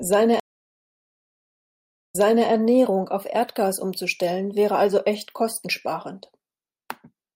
Seine Ernährung auf Erdgas umzustellen, wäre also echt kostensparend.